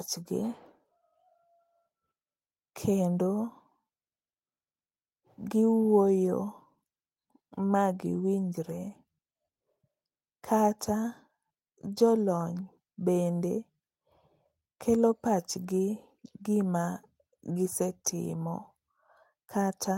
pachgi kendo giwuoyo ma giwinjre kata jolony bende kelo pachgi gima gisetimo kata